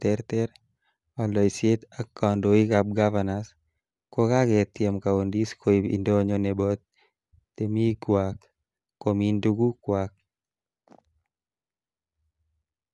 terter, oldoisiet ak kandoik ab gavanas, ko kaketiem coundis koib indonyo nebo temikywak komin tugukwak.